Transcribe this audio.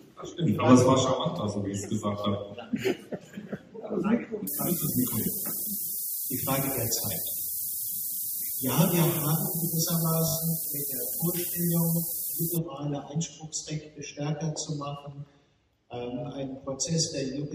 stimmt, aber es war charmanter, so wie ich es gesagt habe. Die Frage der Zeit. Ja, wir haben gewissermaßen mit der Vorstellung, liberale Einspruchsrechte stärker zu machen, ähm, ein Prozess der